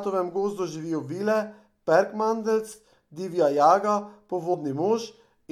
gozdu živijo vile, perkmandeljc, divja jaga, povodni mož